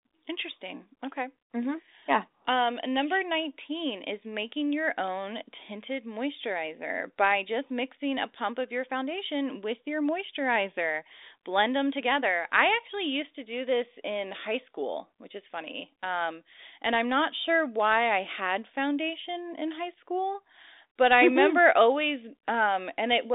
Interesting. Okay. Mm-hmm. Yeah. Um, number 19 is making your own tinted moisturizer by just mixing a pump of your foundation with your moisturizer. Blend them together. I actually used to do this in high school, which is funny. Um, and I'm not sure why I had foundation in high school but I mm-hmm. remember always, um, and it